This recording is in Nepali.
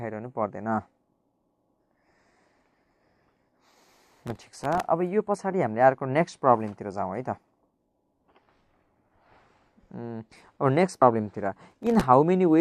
देखाइरहनु पर्दैन ठिक छ अब यो पछाडि हामीले अर्को नेक्स्ट प्रब्लमतिर जाउँ है त अब नेक्स्ट प्रब्लमतिर इन हाउ मेनी